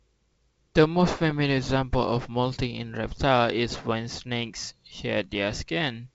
The most familiar example of moulting in reptiles is when snakes "shed their skin".